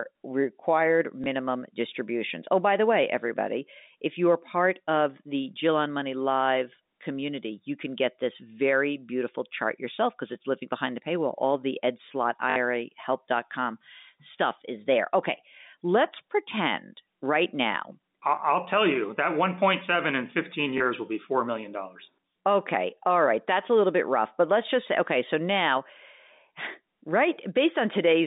required minimum distributions. Oh, by the way, everybody, if you are part of the Jill on Money Live community, you can get this very beautiful chart yourself because it's living behind the paywall. All the edslotirahelp.com stuff is there. Okay, let's pretend right now. I'll tell you that 1.7 in 15 years will be $4 million. Okay, all right. That's a little bit rough, but let's just say, okay, so now right? Based on today's